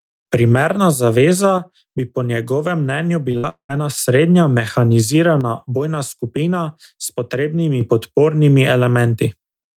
Primerna zaveza bi po njegovem mnenju bila ena srednja mehanizirana bojna skupina s potrebnimi podpornimi elementi.